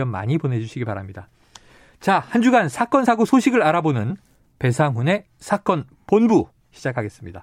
많이 보내주시기 바랍니다. 자, 한 주간 사건 사고 소식을 알아보는 배상훈의 사건 본부 시작하겠습니다.